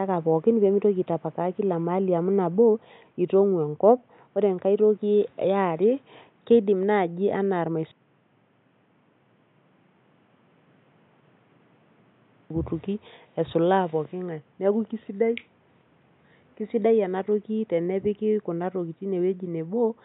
pookin pemitoki ai tapakaa kila mahali amu, itong'u enkop, ore enkae toki eare, kidim naji enaa butuki esulaa pooking'ae. Neku kesidai, kesidai enatoki tenepiki kuna tokiting ewueji nebo,